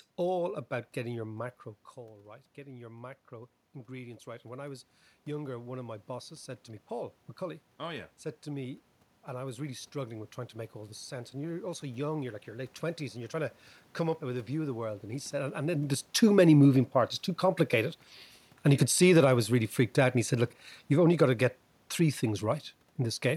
all about getting your macro call right, getting your macro ingredients right. And when I was younger, one of my bosses said to me, Paul McCulley, oh yeah, said to me, and I was really struggling with trying to make all this sense. And you're also young, you're like your late twenties, and you're trying to come up with a view of the world. And he said, and, and then there's too many moving parts, it's too complicated. And he could see that I was really freaked out. And he said, Look, you've only got to get three things right in this game.